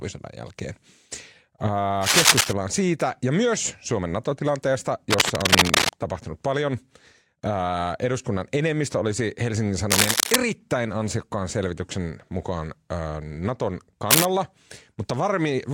talvisodan jälkeen. Ää, keskustellaan siitä ja myös Suomen NATO-tilanteesta, jossa on tapahtunut paljon – eduskunnan enemmistö olisi Helsingin Sanomien erittäin ansiokkaan selvityksen mukaan ää, Naton kannalla, mutta varmi,